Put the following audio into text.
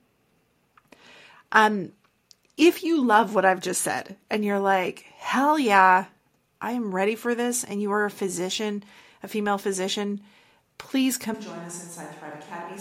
Um, if you love what I've just said and you're like, hell yeah, I am ready for this, and you are a physician, a female physician, please come join us inside Thrive Academy.